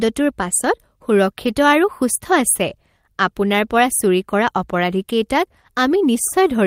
পাছত সুৰক্ষিত আৰু সুস্থ আছে। আপোনাৰ পৰা চুৰি কৰা অপৰাধীকেইটাক আমি নিশ্চয়